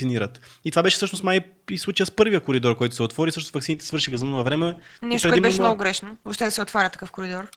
вакцинират. И това беше всъщност май и случая с първия коридор, който се отвори, също ваксините свършиха за много време. Нещо, което беше много грешно, въобще да се отваря такъв коридор.